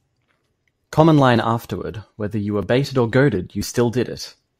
Common line afterward whether you were baited or goaded you still did it.